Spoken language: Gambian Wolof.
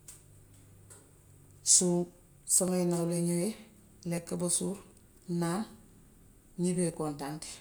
su samay nawle ñówee lekk ba suur naan, ñibbee kontànte.